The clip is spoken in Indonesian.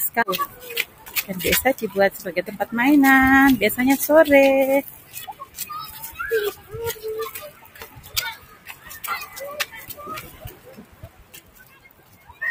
sekali dan biasa dibuat sebagai tempat mainan biasanya sore